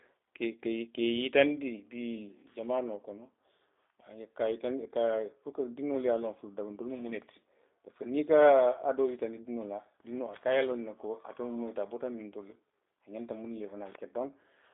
ke, ke. ke i yitandi, ii jamaanoo kono. a ye, ka a yitandi, ka a puru ko dindiŋolu ye a loŋ foloo ko ntelu mu munne ti. Parisiko niŋ i ka aadoo titandi dindiŋo la. dindiŋo a ka ňiŋ loŋ ne ko ate mu munne ti, a bota miŋ too le, a ňanta munnelu fanaŋ ke la. Donku,